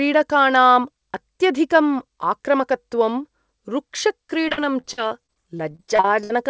क्रीडकाणाम् अत्यधिकम् आक्रामकत्वं रुक्षक्रीडनं च लज्जाजनकम्